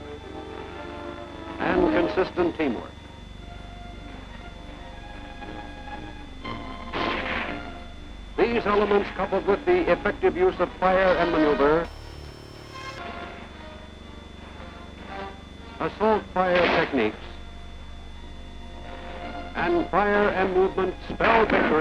And consistent teamwork. These elements, coupled with the effective use of fire and maneuver, assault fire techniques, and fire and movement spell victory